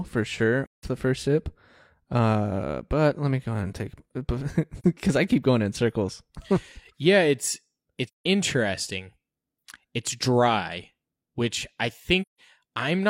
for sure the first sip. Uh, but let me go ahead and take because I keep going in circles. yeah, it's it's interesting. It's dry, which I think I'm